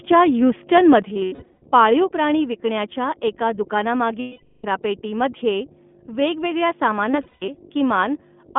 Houston मधील पाळीव प्राणी विकण्याच्या एका दुकानामागील कचरा पेटीमध्ये वेगवेगळ्या सामानाचे किमान